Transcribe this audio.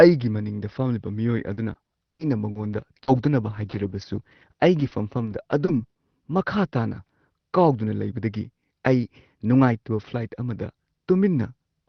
ꯑꯩꯒꯤ ꯃꯅꯤꯡꯗ ꯐꯝꯂꯤꯕ ꯃꯤꯑꯣꯏ ꯑꯗꯨꯅ ꯑꯩꯅ ꯃꯉꯣꯟꯗ ꯇꯧꯗꯅꯕ ꯍꯥꯏꯖꯔꯕꯁꯨ ꯑꯩꯒꯤ ꯐꯝꯐꯝꯗ ꯑꯗꯨꯝ ꯃꯈꯥ ꯇꯥꯅ ꯀꯥꯎꯗꯨꯅ ꯂꯩꯕꯗꯒꯤ ꯑꯩ ꯅꯨꯡꯉꯥꯏꯇꯕ ꯐ꯭ꯂꯥꯏꯠ ꯑꯃꯗ ꯇꯨꯃꯤꯟꯅ